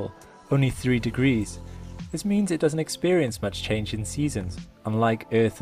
only 3 degrees. This means it doesn't experience much change in seasons, unlike Earth